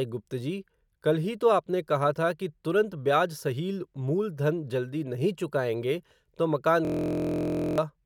गुप्तजी, कल ही तो आपने कहा था कि, तुरंत ब्याज सहील मूल धन जल्दी नहीं चुकाएंगे, तो मकान होगा